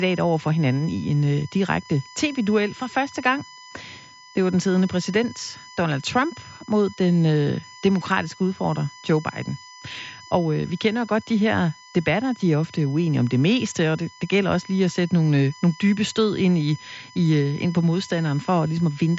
over for hinanden i en øh, direkte tv-duel for første gang. Det var den siddende præsident Donald Trump mod den øh, demokratiske udfordrer Joe Biden. Og øh, vi kender godt de her debatter, de er ofte uenige om det meste, og det, det gælder også lige at sætte nogle, øh, nogle dybe stød ind, i, i, øh, ind på modstanderen for at, ligesom at vinde